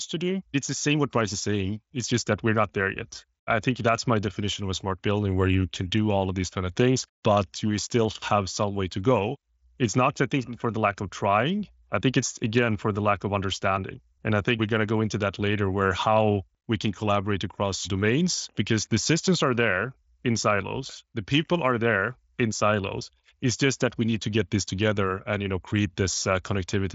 to do. It's the same what Bryce is saying. It's just that we're not there yet. I think that's my definition of a smart building where you can do all of these kind of things, but we still have some way to go. It's not, I think, for the lack of trying. I think it's, again, for the lack of understanding. And I think we're going to go into that later where how we can collaborate across domains because the systems are there in silos, the people are there in silos. It's just that we need to get this together and you know create this uh, connectivity